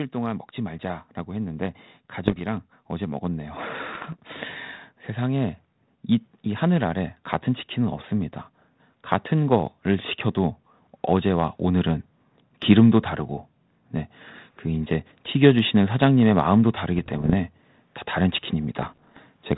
동안 먹지 말자라고 했는데 가족이랑 어제 먹었네요. 세상에 이, 이 하늘 아래 같은 치킨은 없습니다. 같은 거를 시켜도 어제와 오늘은 기름도 다르고, 네. 그 이제 튀겨주시는 사장님의 마음도 다르기 때문에 다 다른 치킨입니다. 제가